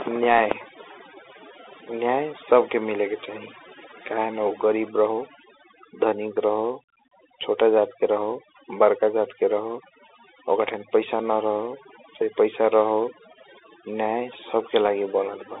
नया नया सब के मिले के चाही कहेन उ गरीब रहो धनिक रहो छोटा जात के रहो बरका जात के रहो ओकर थाई पैसा नरहों चाहे पैसा रहो । नया सब के लागि बनल बा